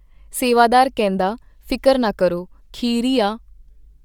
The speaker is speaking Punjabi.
ਸੇਵਾਦਾਰ ਕਹਿੰਦਾ, ਫਿਕਰ ਨਾ ਕਰੋ, ਖੀਰ ਈ ਆ.